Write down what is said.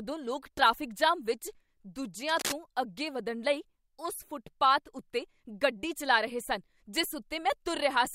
ਜਦੋਂ ਲੋਕ traffic jam ਵਿੱਚ ਦੂਜਿਆਂ ਤੋਂ ਅੱਗੇ ਵਧਣ ਲਈ ਉਸ ਫੁੱਟਪਾਥ ਉੱਤੇ ਗੱਡੀ ਚੱਲਾ ਰਹੇ ਸਨ ਜਿਸ ਉੱਤੇ ਮੈਂ ਤੁਰ ਰਿਹਾ